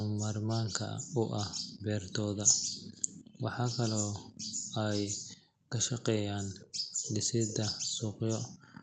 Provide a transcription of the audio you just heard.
maarmaanka u ah beertooda. Waxaa kaloo ay ka shaqeeyaan dhisidda suuqyo